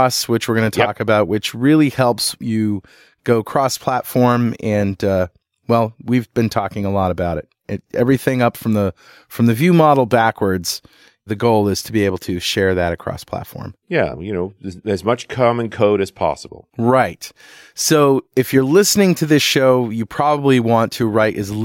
Cross, which we're going to talk yep. about, which really helps you go cross-platform. And uh, well, we've been talking a lot about it. it. Everything up from the from the view model backwards the goal is to be able to share that across platform. Yeah, you know, as much common code as possible. Right. So if you're listening to this show, you probably want to write as